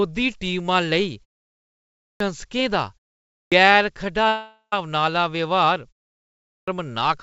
बरोधी टीमा लेई प्रशंसकें दा गैर-खढारी भावना आह्‌ला व्यहार शर्मनाक